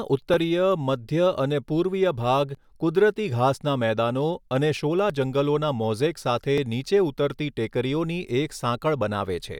ઉત્તરીય, મધ્ય અને પૂર્વીય ભાગ કુદરતી ઘાસના મેદાનો અને શોલા જંગલોના મોઝેક સાથે નીચે ઉતરતી ટેકરીઓની એક સાંકળ બનાવે છે.